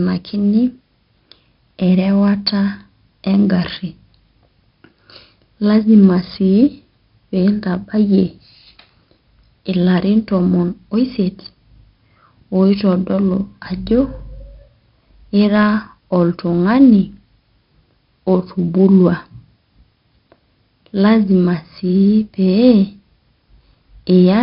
eneikunakini erewata engari. Kenarikino sii peyie intabayie ilarin tomon oisite oitodolo ajo ira oltungani otubulua. lazima sii peyie iyata